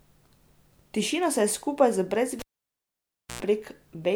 Tišina se je skupaj z brezvetrjem prek vej